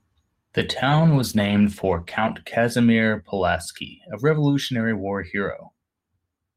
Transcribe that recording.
The town was named for Count Casimir Pulaski, a Revolutionary War hero.